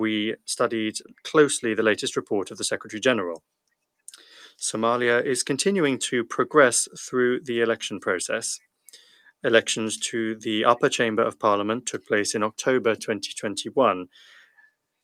We studied closely the latest report of the Secretary General. Somalia is continuing to progress through the election process. Elections to the upper chamber of parliament took place in October 2021,